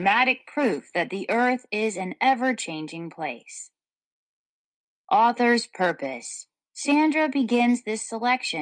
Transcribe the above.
dramatic proof that the earth is an ever changing place. Author's Purpose Sandra begins this selection